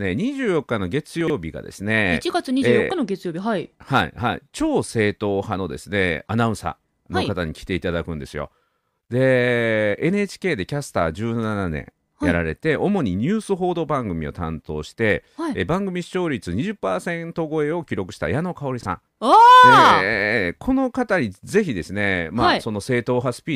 ね、24日の月曜日がですね、1月24日の月曜日、えー、はい。はい、はい。超正統派のですね、アナウンサー。の方に来ていただくんですよ。はい、で NHK でキャスター17年やられて、はい、主にニュース報道番組を担当して、はい、え番組視聴率20%超えを記録した矢野香織さん。えー、この方にぜひですね、まあ、はい、その正統派スピー